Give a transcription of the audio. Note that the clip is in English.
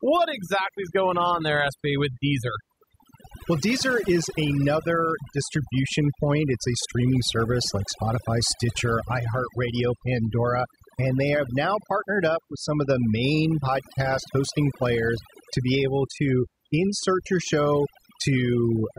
What exactly is going on there, SP, with Deezer? Well, Deezer is another distribution point. It's a streaming service like Spotify, Stitcher, iHeartRadio, Pandora. And they have now partnered up with some of the main podcast hosting players to be able to insert your show, to